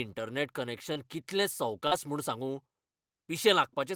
Internet connection कितलें सवकास म्हूण सांगूं? पिशें लागपाचेंच